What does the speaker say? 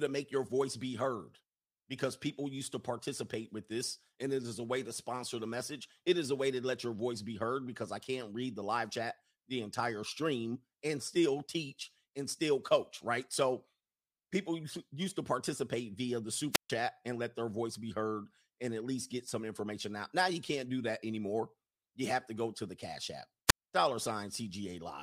to make your voice be heard, because people used to participate with this, and it is a way to sponsor the message, it is a way to let your voice be heard because I can't read the live chat the entire stream and still teach and still coach, right? So, people used to participate via the super chat and let their voice be heard and at least get some information out. Now you can't do that anymore. You have to go to the Cash App dollar sign CGA live.